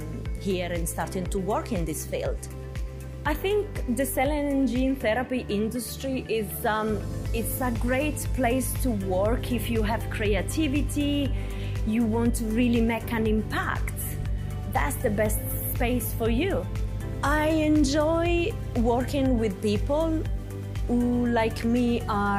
here and starting to work in this field. I think the cell and gene therapy industry is um, it's a great place to work if you have creativity, you want to really make an impact, that's the best space for you. I enjoy working with people who, like me, are